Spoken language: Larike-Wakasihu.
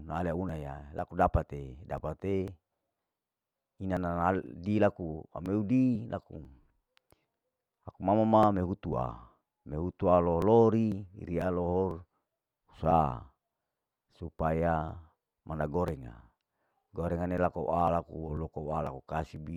nahale unaya, laku dapate. dapate ina naaldi laku meudi laku aku mama mehutua, mehutua lolouri riya lohor sah, supaya mana gorenge, goremg ene alaku loko walau kasbi,